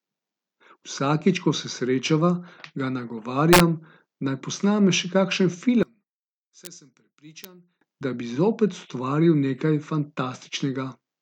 Vsakič ko se srečava, ga nagovarjam, naj posname še kakšen film, saj sem prepričan, da bi zopet ustvaril nekaj fantastičnega.